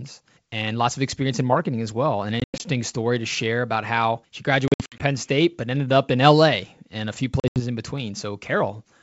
and lots of experience in marketing as well. And an interesting story to share about how she graduated from Penn State but ended up in LA and a few places in between. So, Carol,